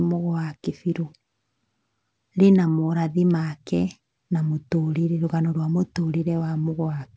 Mũgo wa Kĩbirũ. Rĩ na morathi make, na mũtũrĩre na rũgano rwa mũtũrĩre wa Mũgo wa